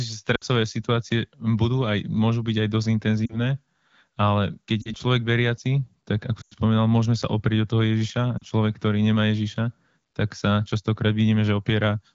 že stresové situácie budú aj, môžu byť aj dosť intenzívne, ale keď človek veriaci, tak ako spomínal, môžeme sa oprieť od toho Ježiša a človek, ktorý nemá Ježiša, tak sa častokrát vidíme, že opiera